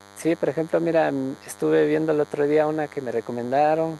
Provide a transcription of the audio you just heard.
Sí, por ejemplo, mira, mm, estuve viendo el otro día una que me recomendaron